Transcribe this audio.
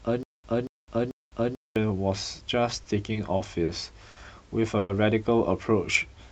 was just taking office with a radical approach